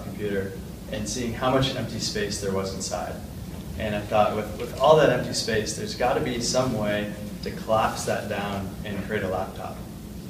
computer and seeing how much empty space there was inside. And I thought, with, with all that empty space, there's got to be some way to collapse that down and create a laptop.